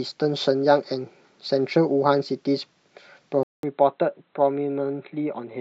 northeastern Shenyang and central Wuhan cities reported prominently on